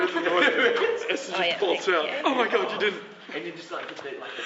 the noise. Esther just oh, yeah, bolts out. Yeah. Oh my god, you didn't. And you just like, oh, they, like,